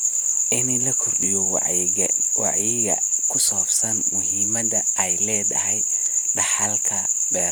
In la kordhiyo wacyiga ku saabsan muhiimadda ay leedahay dhaxalka